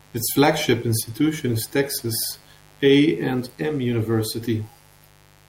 Its flagship institution is Texas A and M University.